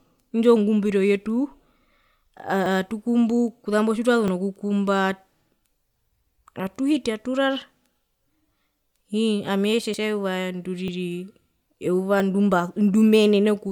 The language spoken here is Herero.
indjo ngumbiro yetu kuzambo tjitwazu nokukumba atuhiti aturara ii ami etjetja eyuva ndumba ndumenene